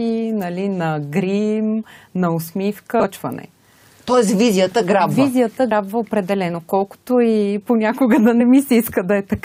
нали, на грим, на усмивка, излъчване. Тоест визията грабва. Визията грабва определено. Колкото и понякога да не ми се иска да е така,